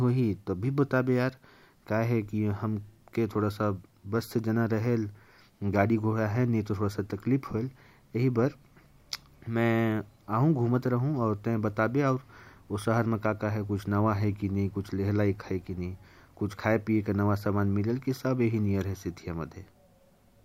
ही संथिया (माधे) है?